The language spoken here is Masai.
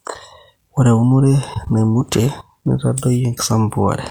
Ore eunore naimutie neitadoyio ekisampuare